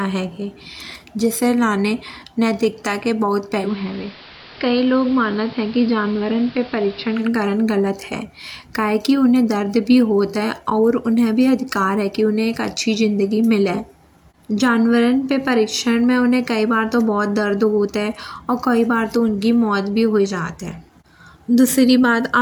हैंगे। जिसे लाने नैतिकता के बहुत पहलू हैंवे। कई लोग मानत हैं कि जानवरन पे परिक्षण करवो गलत है। कायकि उने दर्द भी होत हैं और उने भी अधिकार हैं कि उने भी एक अच्छी जिंदगी मिले। जानवरन पे परिक्षण पे उने कई बार तो दर्द होत हैं और कई बार तो उनकी मौत भी हो जात है। दुसरी बात